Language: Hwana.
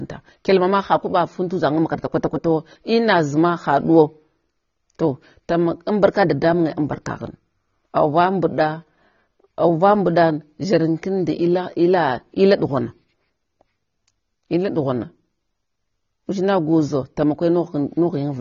kyalma ma ha kwaba fun tudzan'nga makaranta kwata kwatawo, inazina haɗuwo, to tam anbarka dadamunye an barkaghun, awavamɓuɗa, awavamɓuɗa dzavankin nda illa, illa, illa ɗughana, illa ɗughana. Udzina gwozo ta makuwe nogh kan noghinye